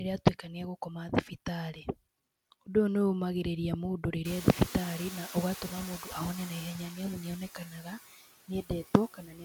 rĩrĩa atuĩka nĩ akoma thibitarĩ. Ũndũ ũyũ nĩ ũmagĩrĩria mũndũ rĩrĩ e thibitarĩ na ũgatũma mũndũ ahone na ihenya nĩ amu nĩ onekanaga nĩ endetwo kana nĩ